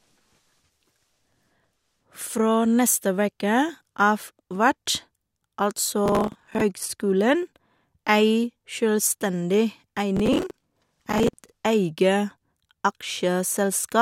Frå neste veke av vert altså høgskulen ei sjølvstendig eining, eit eige aksjeselskap